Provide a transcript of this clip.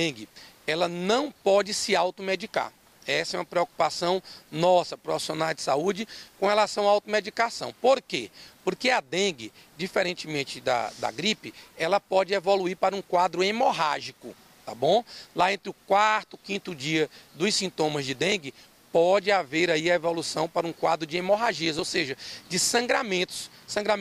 dengue, ela não pode se automedicar. Essa é uma preocupação nossa, profissionais de saúde, com relação à automedicação. Por quê? Porque a dengue, diferentemente da, da gripe, ela pode evoluir para um quadro hemorrágico, tá bom? Lá entre o quarto e quinto dia dos sintomas de dengue, pode haver aí a evolução para um quadro de hemorragias, ou seja, de sangramentos, sangramento